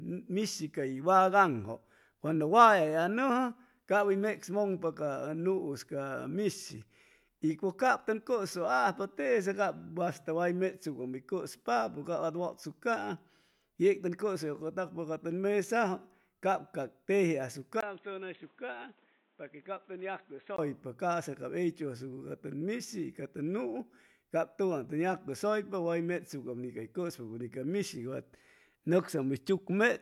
mishi cay wadaŋjʉ cuando wayay anʉjʉ cap hʉy mecsmʉŋpa ca nuus ca mishi y pʉj cap tʉn cʉsʉajpa tesa cap hasta wat mechsucam hʉy cʉspapʉ cap wat wʉtsucaam yeg tʉn cʉsʉyʉcʉtacpa tʉn mesajʉ cap ca teji asucam tzʉnaysucaam paque cap tʉn yacʉsʉypa ca'sa cay heychu asucʉ ca tʉn mishi y ca tʉn nuu cap tʉwan tʉn yacʉsʉypa way mechsucam ni cay cʉspapʉ ni ca mishi hi way nʉssam hʉy chu mechʉ